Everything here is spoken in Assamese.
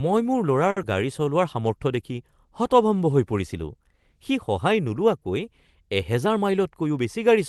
মই মোৰ ল'ৰাৰ গাড়ী চলোৱাৰ সামৰ্থ্য দেখি হতভম্ব হৈ পৰিছিলোঁ! সি সহায় নোলোৱাকৈ ১০০০ মাইলতকৈও বেছি গাড়ী